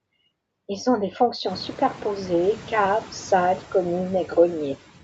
Ils ont des fonctions superposées, cave, salle commune et grenier.